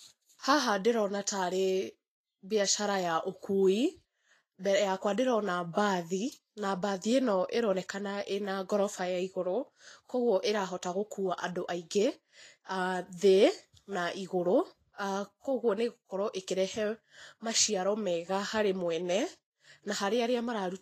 Haha ndĩrona ta rĩ mbiacara ya ũkui. Mbere yakwa ndĩrona mbathi, na mbathi ĩno ĩronekana ĩna ngoroba ya igũrũ, koguo ĩrahota gũkũa andũ aingĩ, thĩ na igũrũ, koguo nĩ ĩgũkorwo ĩkĩrehe maciaro mega harĩ mwene na harĩ arĩa mararuta